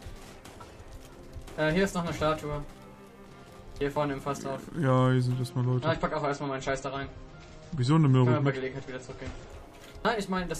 Äh, hier ist noch eine Statue. Hier vorne im Fasslauf. Ja, hier sind erstmal Leute. Na, ah, ich pack auch erstmal meinen Scheiß da rein. Wieso eine Möhre? Ich kann Gelegenheit wieder zurückgehen. Nein, ich meine, das